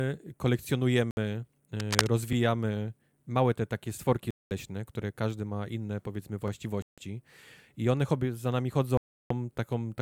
kolekcjonujemy, e, rozwijamy małe te takie stworki leśne, które każdy ma inne, powiedzmy, właściwości. I one za nami chodzą taką,